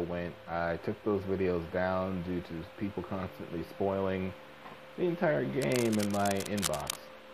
went, I took those videos down due to people constantly spoiling the entire game in my inbox.